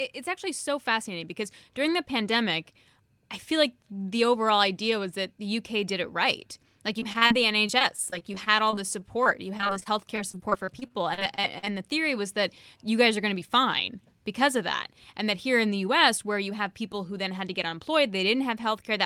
It's actually so fascinating because during the pandemic, I feel like the overall idea was that the UK did it right. Like you had the NHS, like you had all this support, you had all this healthcare support for people, and the and the theory was that you guys are going to be fine because of that. And that here in the US, where you have people who then had to get unemployed, they didn't have health care, that